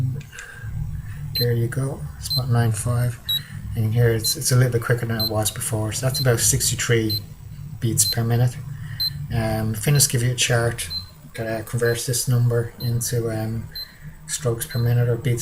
there you go, spot 9, 5. And here it's, it's a little bit quicker than it was before. So that's about 63 beats per minute. Um, Finis give you a chart that uh, converts this number into um, strokes per minute or beats